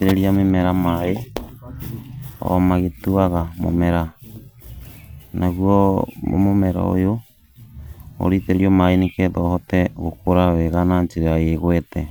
mĩmera maĩ, o magĩtuaga mũmera. Naguo mũmera ũyũ, ũraitĩrĩrio maĩ nĩgetha ũhote gũkũra wega na njĩra ĩgwete.